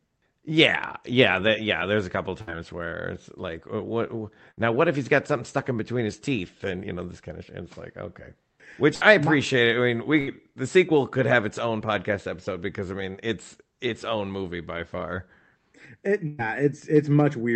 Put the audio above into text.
yeah yeah yeah there's a couple times where it's like what, what now what if he's got something stuck in between his teeth and you know this kind of shit it's like okay which i appreciate it i mean we the sequel could have its own podcast episode because i mean it's its own movie by far it, yeah, it's it's much